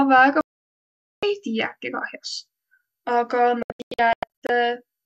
väega ei tiiäki kah'os. Aga ma tiiä, et